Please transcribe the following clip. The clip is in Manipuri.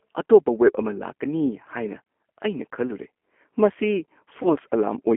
ꯑꯇꯣꯞꯄ ꯋꯦꯕ ꯑꯃ ꯂꯥꯛꯀꯅꯤ ꯍꯥꯏꯅ ꯑꯩꯅ ꯈꯜꯂꯨꯔꯦ꯫ ꯃꯁꯤ ꯐꯣꯜꯁ ꯑꯂꯥꯔꯝ